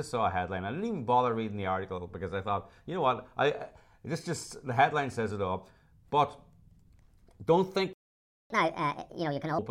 saw a headline. I didn't even bother reading the article because I thought, you know what? I uh, this just the headline says it all. But don't think now, uh, you know, you can open